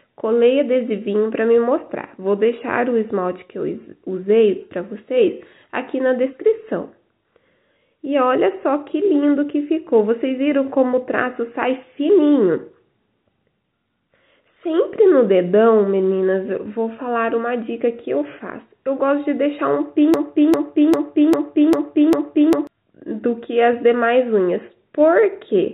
colei adesivinho para me mostrar. Vou deixar o esmalte que eu usei para vocês aqui na descrição. E olha só que lindo que ficou. Vocês viram como o traço sai fininho. Sempre no dedão, meninas, eu vou falar uma dica que eu faço. Eu gosto de deixar um pinguinho do que as demais unhas. Por quê?